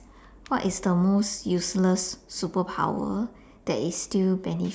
what is the most useless superpower that is still